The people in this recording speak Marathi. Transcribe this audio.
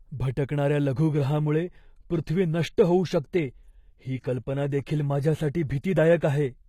भटकणाऱ्या लघुग्रहामुळे पृथ्वी नष्ट होऊ शकते ही कल्पना देखील माझ्यासाठी भीतीदायक आहे.